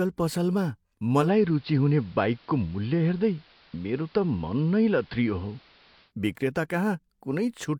पसलमा मलाई रुचि हुने बाइकको मूल्य हेर्दै मेरो त मन नै लत्रियो हौ। विक्रेताकहाँ कुनै छुट